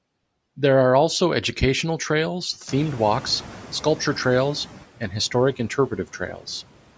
There are also educational trails, themed walks, sculpture trails and historic interpretive trails.